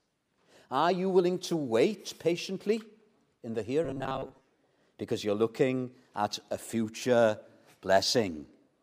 Are you willing to wait patiently in the here and now because you're looking at a future blessing?